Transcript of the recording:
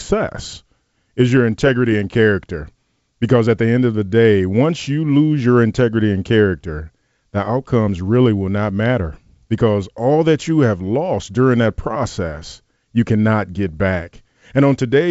success is your integrity and character. Because at the end of the day, once you lose your integrity and character, the outcomes really will not matter because all that you have lost during that process, you cannot get back. And on today's